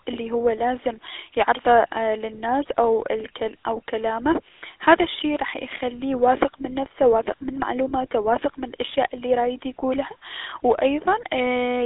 الي لازم هو يعرضه للناس او الك كلامه، هذا الشي راح يخليه واثق من نفسه، واثق من معلوماته، واثق من الأشياء الي رايد يكولها، و ايضا